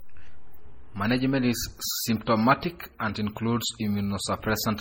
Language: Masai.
Management is symptomatic and includes immunosupressant